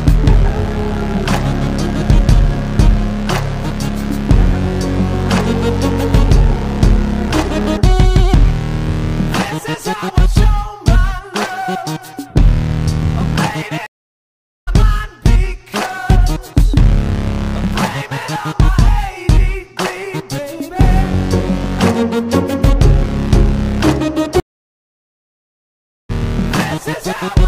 Thank you.